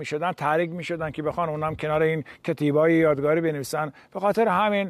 شدن تحریک می شدن که بخوان اونم کنار این کتیبه های یادگاری بنویسن به خاطر همین